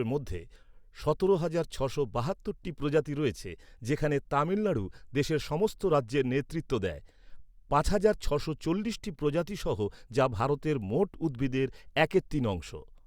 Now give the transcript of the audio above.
মধ্যে সতেরো হাজার ছশো বাহাত্তর টি প্রজাতি রয়েছে যেখানে তামিলনাড়ু দেশের সমস্ত রাজ্যের নেতৃত্ব দেয়, পাঁচ হাজার ছশো চল্লিশটি প্রজাতি সহ যা ভারতের মোট উদ্ভিদের এক তৃতীয়াংশ।